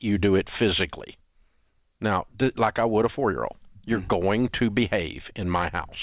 you do it physically. Now, like I would a four year old, you're mm. going to behave in my house.